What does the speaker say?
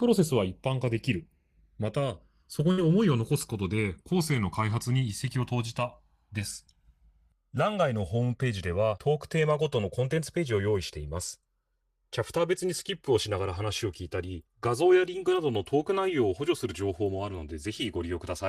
プロセスは一般化できる。また、そこに思いを残すことで後世の開発に一石を投じた、です。欄外のホームページではトークテーマごとのコンテンツページを用意しています。チャプター別にスキップをしながら話を聞いたり、画像やリンクなどのトーク内容を補助する情報もあるのでぜひご利用くださ